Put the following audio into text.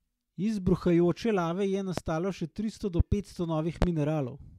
Iz bruhajoče lave je nastalo še tristo do petsto novih mineralov.